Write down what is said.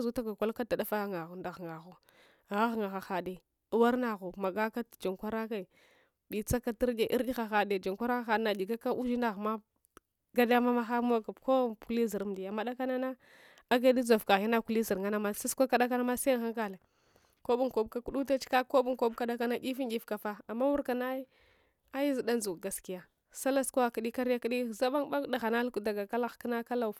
zue abuka kolka da dafaghungahu daghoingaghu agha ghun hahade warnagho magaka tujan kwarake mbetsaka tur’yeurye ghagnade jankwark ghaghade nagyegaka ushinaghma gadamal mahang kiwa mog kuledzur amdiya amma dakanana ageda dzovkagh inakuli zur nganama sasukwaka kudakanam se unhankale kobunkobka liudutach kakakobunkobuka kudakang ivun ifukafah amma nunwurlsanai ai zuda ndzuk gaskiya sallah sukogha kuddi karya kuddi zabanban dagha nal daga kala ghulsuna lala